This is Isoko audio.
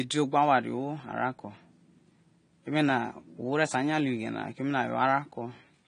di ogbas warie̱ owo avako kerue na ohwo re see nya luo ighe na ha kemeno owo arako,